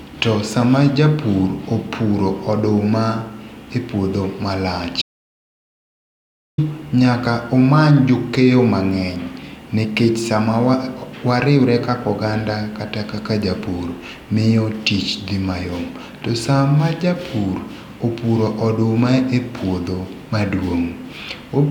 to sa ma japur opuro oduma e puodho malach, nyaka umany jokeyo mang'eny nikech sa ma wa riwre kaka oganda kata ka japur miyo tich dhi mayot .To sa ma japur opuro oduma e puodho ma duong